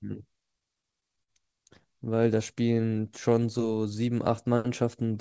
weil da spielen schon so sieben, acht Mannschaften,